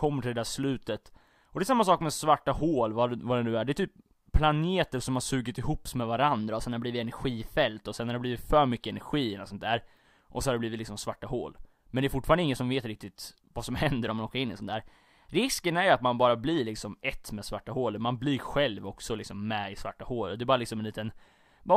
kommer till det där slutet? Och det är samma sak med svarta hål, vad, vad det nu är. Det är typ planeter som har sugit ihop med varandra och sen har det blivit energifält och sen har det blivit för mycket energi och sånt där. Och så har det blivit liksom svarta hål. Men det är fortfarande ingen som vet riktigt vad som händer om man åker in i en sån där. Risken är ju att man bara blir liksom ett med svarta hålet, man blir själv också liksom med i svarta hålet. Det är bara liksom en liten, bara